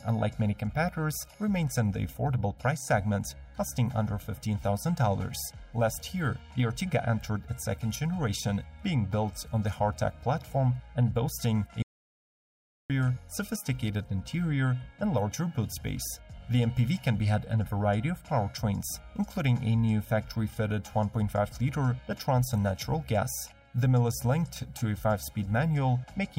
unlike many competitors, remains in the affordable price segment, costing under $15,000. Last year, the Ertiga entered its second generation, being built on the Heartect platform and boasting a exterior, sophisticated interior, and larger boot space. The MPV can be had in a variety of powertrains, including a new factory-fitted 1.5-liter that runs on natural gas. The mill is linked to a 5-speed manual, making